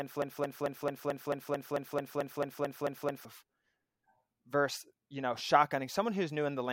versus, you know, shotgunning someone who's new in the